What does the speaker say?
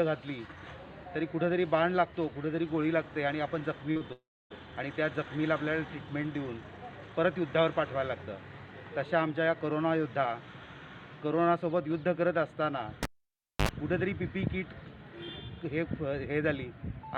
घातली तरी कुठंतरी बाण लागतो कुठंतरी गोळी लागते आणि आपण जखमी होतो आणि त्या जखमीला आपल्याला ट्रीटमेंट देऊन परत युद्धावर पाठवायला लागतं तशा आमच्या या करोना योद्धा करोनासोबत युद्ध करत असताना कुठंतरी पी पी किट हे हे झाली